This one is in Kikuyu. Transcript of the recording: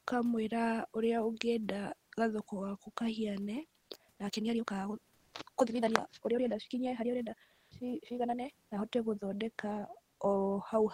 ũkamwĩra ũrĩa ũngĩenda gathoko gaku kahiane, nake nĩ agĩũkaga gũthimithania ũrĩa ũrenda cikinye, harĩa ũrenda cigananane na ahote gũthondeka o hau